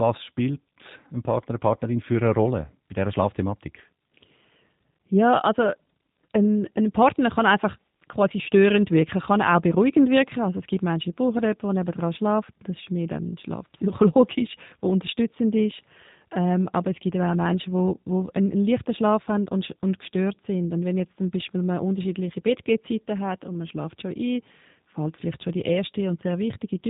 was spielt ein Partner, eine Partnerin für eine Rolle bei dieser Schlafthematik? Ja, also ein, ein Partner kann einfach quasi störend wirken, kann auch beruhigend wirken. Also es gibt Menschen, die brauchen jemanden, der nebenan schläft. Das ist mehr dann Schlaf psychologisch, wo unterstützend ist. Ähm, aber es gibt eben auch Menschen, die wo, einen, einen, leichten Schlaf haben und, und gestört sind. Und wenn jetzt zum Beispiel man unterschiedliche Bettgehzeiten hat und man schläft schon ein, fällt vielleicht schon die erste und sehr wichtige